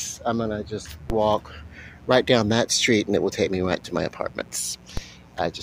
I'm going to just walk right down that street and it will take me right to my apartments, uh, just